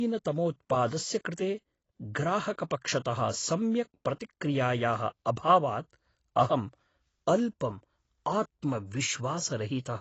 नवीनतमोत्पादस्य कृते ग्राहकपक्षतः सम्यक् प्रतिक्रियायाः अभावात् अहम् अल्पम् आत्मविश्वासरहितः